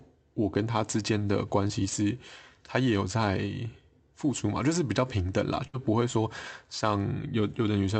我跟他之间的关系是，他也有在付出嘛，就是比较平等啦，就不会说像有有的女生